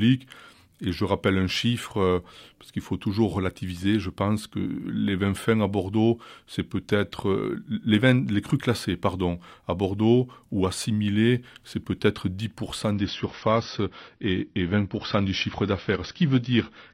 public. Et je rappelle un chiffre, euh, ce qu'il faut toujours relativiser. Je pense que les vins fins à Bordeaux, c'est peut-être euh, les vins, les crus classés, pardon, à Bordeaux ou assimilés, c'est peut-être 10% des surfaces et, 20% du chiffre d'affaires. Ce qui veut dire